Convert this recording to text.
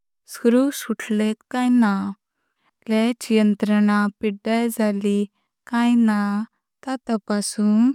स्क्रू सुतलेंत कय ना, लॅच यंत्रणा पिड्यार जाली कय ना त तपासप।